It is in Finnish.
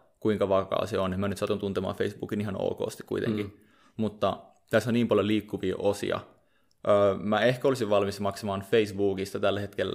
kuinka vakaa se on. mä nyt satun tuntemaan Facebookin ihan okosti kuitenkin. Mm. Mutta tässä on niin paljon liikkuvia osia. Öö, mä ehkä olisin valmis maksamaan Facebookista tällä hetkellä,